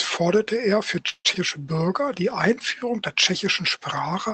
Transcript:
forderte er für tschechische Bürger die Einführung der tschechischen Sprache